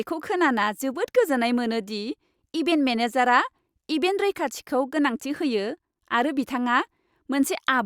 बेखौ खोनाना जोबोद गोजोन्नाय मोनो दि इभेन्ट मेनेजारआ इभेन्ट रैखाथिखौ गोनांथि होयो आरो बिथांहा मोनसे